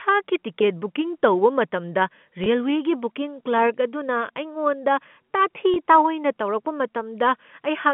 ꯑꯩꯍꯥꯛꯀꯤ ticket booking ꯇꯧꯕ ꯃꯇꯝꯗ ꯔꯦꯜꯋꯦꯒꯤ ꯕꯨꯀꯤꯡ ꯀ꯭ꯂꯥꯔꯛ ꯑꯗꯨꯅ ꯑꯩꯉꯣꯟꯗ ꯇꯥꯊꯤ ꯇꯥꯑꯣꯏꯅ ꯇꯧꯔꯛꯄ ꯃꯇꯝꯗ ꯑꯩꯍꯥꯛꯅ